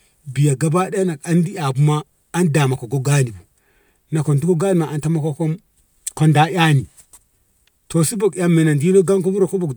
biya gaba daya na andi ehbu ma an dama ko gani bu na kon dugagani na anta moko kom kom da eini to subuk em menen dina ganko wuro ko bokdo